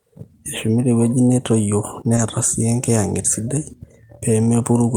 eshumi tewueji netoyio neeta sii enkiyang'et sidai pee mepuruku